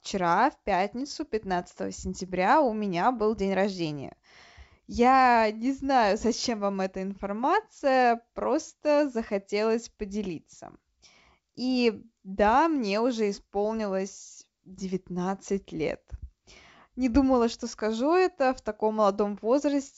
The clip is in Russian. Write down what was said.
вчера, в пятницу, 15 сентября, у меня был день рождения. Я не знаю, зачем вам эта информация, просто захотелось поделиться. И да, мне уже исполнилось 19 лет – не думала, что скажу это в таком молодом возрасте,